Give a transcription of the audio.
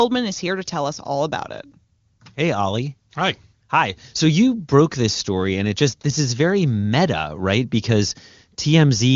Coleman is here to tell us all about it. Hey, Ollie. Hi. Hi. So you broke this story, and it just, this is very meta, right? Because TMZ